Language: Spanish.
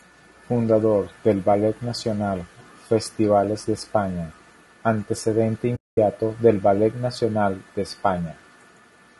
Fundador del Ballet Nacional Festivales de España, antecedente inmediato del Ballet Nacional de España.